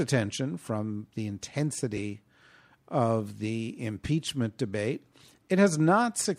attention from the intensity of the impeachment debate. It has not